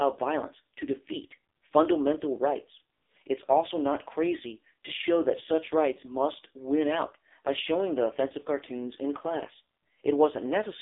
violence to defeat fundamental rights, it's also not crazy to show that such rights must win out by showing the offensive cartoons in class. It wasn't necessary,